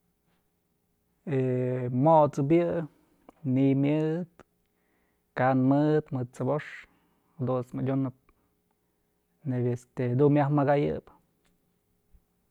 He mot'sëp yë ni'iy myëd ka'an mëd, mëd t'sëbox jadunt's adyunëp neyb este jadun myaj mëkayëp.